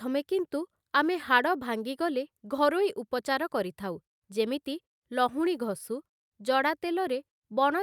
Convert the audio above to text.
କିନ୍ତୁ ଆମେ ହାଡ଼ଭାଙ୍ଗି ଗଲେ ଘରୋଇ ଉପଚାର କରିଥାଉ ଯେମିତି ଲହୁଣୀ ଘଷୁ, ଜଡ଼ା ତେଲରେ ବଣ